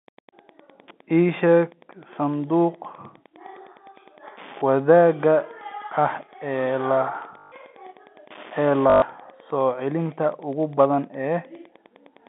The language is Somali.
ii sheeg sanduuqa wadaagga ah ee leh soo-celinta ugu badan ee